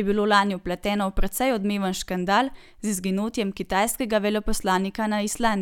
je bilo lani vpleteno v precej odmeven škandal z izginotjem kitajskega veleposlanika na Islandiji.